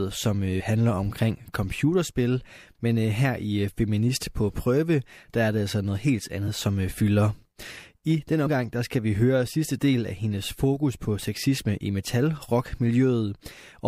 som handler omkring computerspil, men her i Feminist på prøve, der er det altså noget helt andet, som fylder. I den omgang, der skal vi høre sidste del af hendes fokus på sexisme i metal rock miljøet